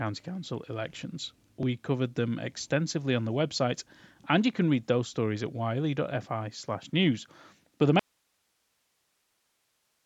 county council elections. We covered them extensively on the website, and you can read those stories at yle.fi/news. But the main